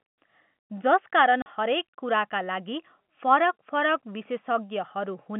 जसकारण हरेक कुराका लागि फरक फरक विशेषज्ञहरू